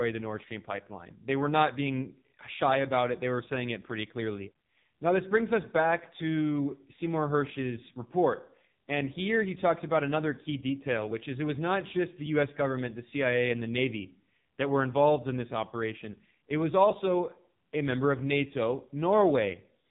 the Nord Stream pipeline. They were not being shy about it, they were saying it pretty clearly. Now, this brings us back to Seymour Hersh's report. And here he talks about another key detail, which is it was not just the US government, the CIA, and the Navy that were involved in this operation. It was also a member of NATO, Norway.